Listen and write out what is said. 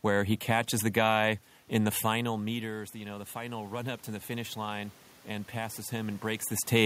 where he catches the guy in the final meters, you know, the final run up to the finish line and passes him and breaks this tape